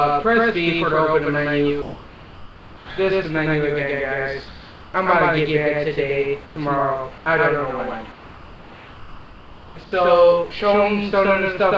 up, press B for to open the menu. This the menu again guys. I'm about to get bad today, tomorrow, I don't know when. So, show them some of the stuff